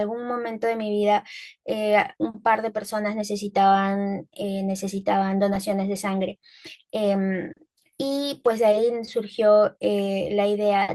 algún momento de mi vida eh, un par de personas necesitaban, eh, necesitaban donaciones de sangre. Em, y pues de ahí surgió eh, la idea